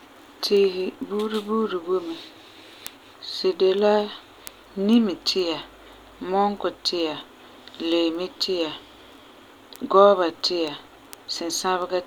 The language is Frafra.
Tiisi buuri buuri boi mɛ, si de la: Nimi tia, mɔnkɔ tia, leemi tia, gɔɔba tia, sinsabega